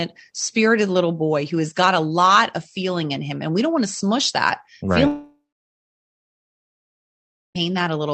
spirited little boy who has got a lot of feeling in him. And we don't want to smush that. Right. Feeling contain that a little